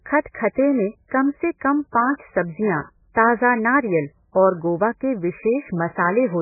खतखते में कम से कम पाँच सब्ज़ियाँ, ताज़ा नारियल और गोवा के विशेष मसाले